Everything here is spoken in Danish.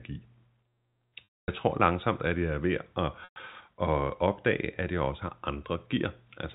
energi. jeg tror langsomt, at jeg er ved at, at opdage, at jeg også har andre gear. Altså,